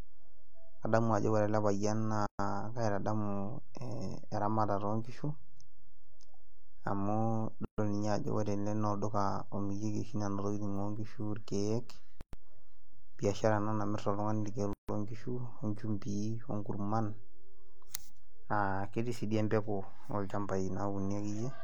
kadamu ajo ore elepayian na kaitadamu eramatare onkishu amu adol nye ajo ore enewueji na olduka omirieki nona tokitin onkishu ,irkiek, biashara ena namirita oltungani irkiek lonkishu ,incumbii, onkurman, ketii sinye empuku olchambai